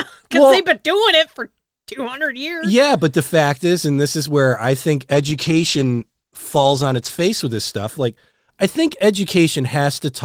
well, they've been doing it for 200 years. Yeah, but the fact is, and this is where I think education falls on its face with this stuff. Like, I think education has to